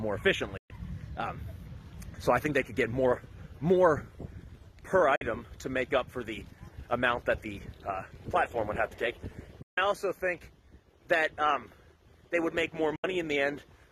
more efficiently. Um, so I think they could get more, more per item to make up for the amount that the uh, platform would have to take. I also think that um, they would make more money in the end